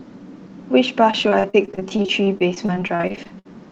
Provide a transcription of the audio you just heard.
which bus should I take to T three Basement Drive